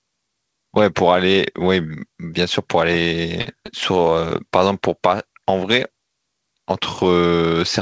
Ouais, pour aller, ouais, m- bien sûr, pour aller sur, euh, par exemple, pour pas, en vrai, entre euh,